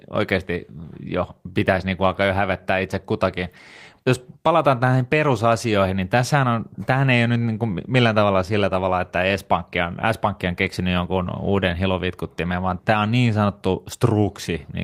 oikeasti jo pitäisi niinku alkaa jo hävettää itse kutakin jos palataan tähän perusasioihin, niin tässähän on, tähän ei ole nyt niin kuin millään tavalla sillä tavalla, että S-pankki on, S-pankki on keksinyt jonkun uuden hilovitkuttimen, vaan tämä on niin sanottu struksi, niin